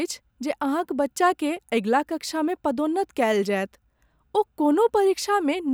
अछि जे अहाँक बच्चाकेँ अगिला कक्षामे पदोन्नत कयल जायत। ओ कोनो परीक्षामे